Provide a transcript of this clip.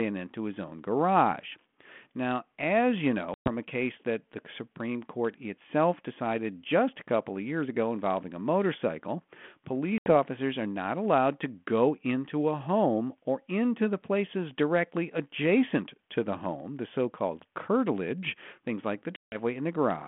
and into his own garage. Now, as you know from a case that the Supreme Court itself decided just a couple of years ago involving a motorcycle, police officers are not allowed to go into a home or into the places directly adjacent to the home, the so called curtilage, things like the driveway and the garage,